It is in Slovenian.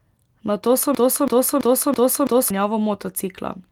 Nato so menjavo motocikla.